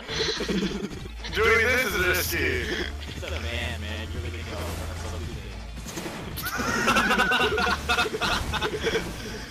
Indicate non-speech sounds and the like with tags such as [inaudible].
Doing this is risky. It's a van, man. You really think I'll something? [laughs]